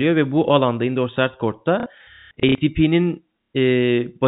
geliyor ve bu alanda indoor sert kortta ATP'nin e,